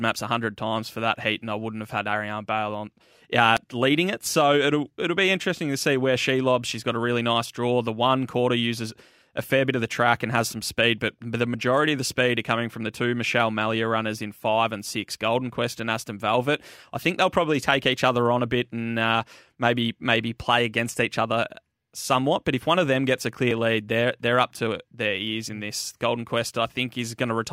maps 100 times for that heat, and I wouldn't have had Ariane Bale on. Uh, leading it, so it'll it'll be interesting to see where she lobs. She's got a really nice draw. The one quarter uses a fair bit of the track and has some speed, but the majority of the speed are coming from the two Michelle Malia runners in five and six, Golden Quest and Aston Velvet. I think they'll probably take each other on a bit and uh, maybe maybe play against each other somewhat. But if one of them gets a clear lead, they're they're up to their ears in this. Golden Quest, I think, is going to